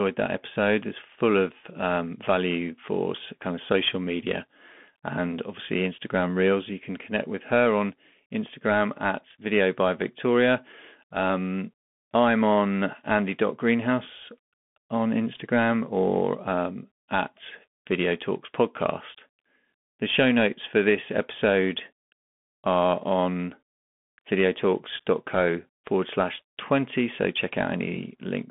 that episode. It's full of um, value for kind of social media and obviously Instagram Reels. You can connect with her on Instagram at Video by Victoria. Um, I'm on Andy.greenhouse on Instagram or um, at Video Talks Podcast. The show notes for this episode are on videotalks.co forward slash 20. So check out any links